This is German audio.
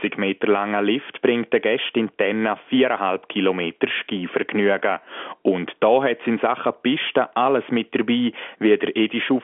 Meter langer Lift bringt den Gästen in Tenna 4,5 Kilometer Skivergnügen. Und da hat es in Sachen Pisten alles mit dabei, wie der Edi